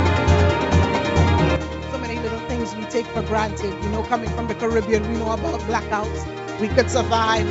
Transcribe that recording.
so many little things we take for granted. You know, coming from the Caribbean, we know about blackouts we could survive